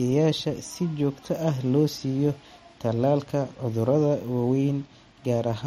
eeyaha si joogto ah loo siiyo tallaalka cudurrada waaweyn, gaar